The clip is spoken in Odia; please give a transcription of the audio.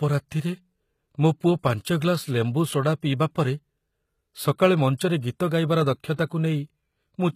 ରାତିରେ ମୋ ପୁଅ ୫ ଗ୍ଲାସ୍ ଲେମ୍ବୁ ସୋଡ଼ା ପିଇବା ପରେ, ସକାଳେ ମଞ୍ଚରେ ଗୀତ ଗାଇବାର ଦକ୍ଷତାକୁ ନେଇ ମୁଁ